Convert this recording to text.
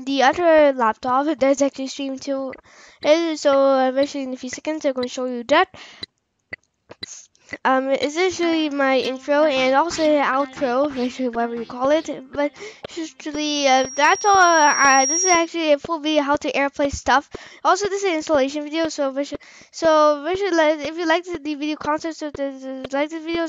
the other laptop that's actually streamed to So eventually uh, in a few seconds I'm going to show you that um, it's actually my intro and also outro, which is whatever you call it. But actually, uh, that's all. Uh, this is actually a full video how to AirPlay stuff. Also, this is an installation video. So, which, so which, if you like the, video concept, so the, the, like this video,